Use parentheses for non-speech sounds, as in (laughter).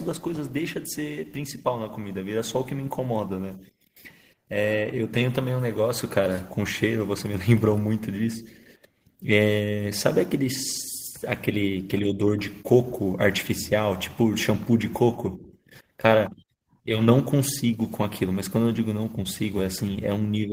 das coisas deixa de ser principal na comida, vira só o que me incomoda, né? É, eu tenho também um negócio, cara, com cheiro, você me (laughs) lembrou muito disso. É, sabe aqueles, aquele, aquele odor de coco artificial, tipo shampoo de coco? Cara, eu não consigo com aquilo, mas quando eu digo não consigo, é assim, é um nível